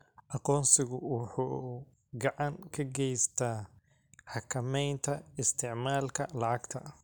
Aqoonsigu waxa uu gacan ka geystaa xakamaynta isticmaalka lacagta.